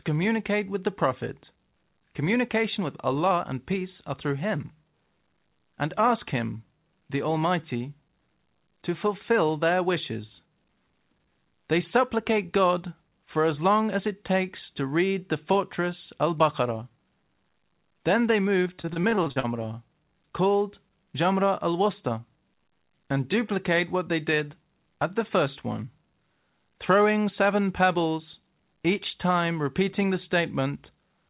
communicate with the Prophet. Communication with Allah and peace are through him. And ask him, the Almighty, to fulfill their wishes. They supplicate God for as long as it takes to read the fortress Al Baqarah. Then they move to the middle Jamrah, called Jamra al Wasta and duplicate what they did at the first one, throwing seven pebbles, each time repeating the statement,